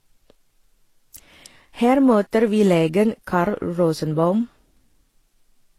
Her møter vi legen Carl Rosenbaum.